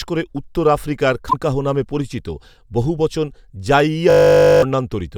করে উত্তর আফ্রিকায় খানকাহ নামে পরিচিত বহুবচন জাঈইয়াত বর্ণান্তরিত